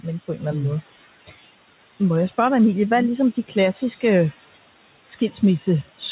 på en eller anden mm. måde. Må jeg spørge dig, Emilie, hvad er mm. ligesom de klassiske skilsmissesønder,